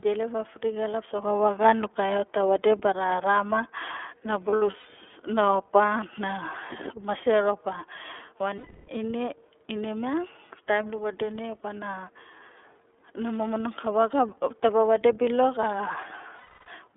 di elep fri xalap so xa vago na bulus na maset opa ine miang taem no vade ine ma momongong kavaga taba vade bilok a